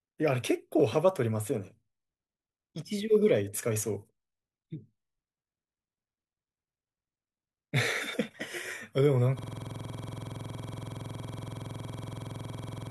や、あれ結構幅取りますよね。1畳ぐらい使いそう。あ、でもなん